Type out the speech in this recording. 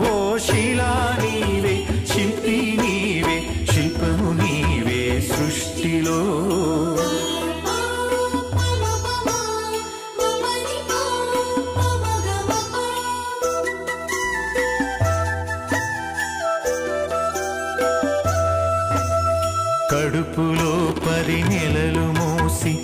శిలా నీవే శిల్పి నీవే శిల్పము నీవే సృష్టిలో కడుపులో పది నెలలు మూసి